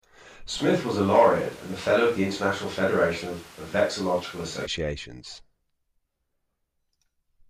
Smith was a Laureate and a Fellow of the International Federation of Vexillological Associations.